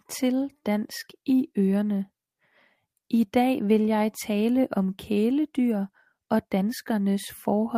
til Dansk i Ørene. I dag vil jeg tale om kæledyr og danskernes forhold